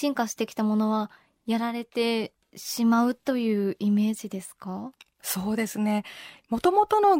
進化してきたものはやられてしまうというイメージですかそうですねもともとの